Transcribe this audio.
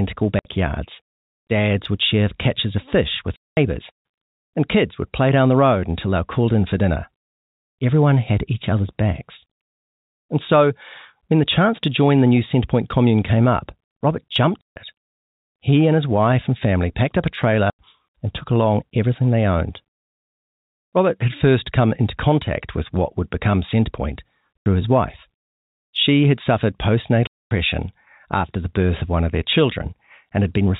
identical backyards. Dads would share catches of fish with neighbours. And kids would play down the road until they were called in for dinner. Everyone had each other's backs. And so, when the chance to join the new Centrepoint commune came up, Robert jumped it. He and his wife and family packed up a trailer and took along everything they owned Robert had first come into contact with what would become Centrepoint through his wife. She had suffered postnatal depression after the birth of one of their children and had been